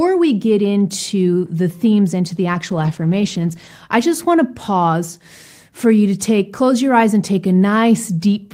we get into the themes, into the actual affirmations, I just want to pause for you to take, close your eyes and take a nice deep